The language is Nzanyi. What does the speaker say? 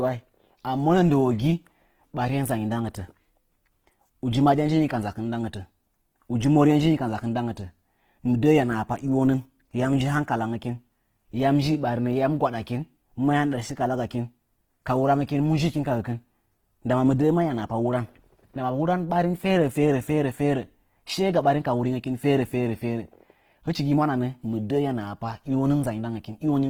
wayi. Amɨ monə ndəwogi, ɓariye nzany ndangətə uji madiye nzanyi nɗangətə, uji moriye nzinyi ka nzakɨn ndangətə. Mɨ də'ə hiya nahada yam nji hamkakgəkin? Yam nji gwaɗakɨn? Ndɨɗangən shi kalagakin? Ka wurangəkin mu njiikin ka gəkɨn? Mɨ dəə hiya nahapa wuran, ndama wuran baa wura ɓarin ferə ferə, shiye ga ɓarin ka wurangəkin ferə ferə. Hɨchi mi mwanamɨn mɨ də'ə hiya nahapa iwo nii nzanyi ndakin, i wonii